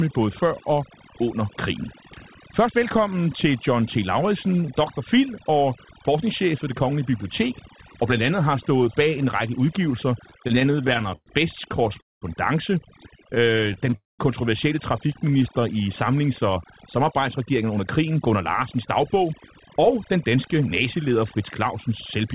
både før og under krigen. Først velkommen til John T. Lauritsen, Dr. Phil og forskningschef for det Kongelige Bibliotek, og blandt andet har stået bag en række udgivelser, blandt andet Werner Bests korrespondence, øh, den kontroversielle trafikminister i samlings- og samarbejdsregeringen under krigen, Gunnar Larsens dagbog, og den danske nazileder Fritz Clausens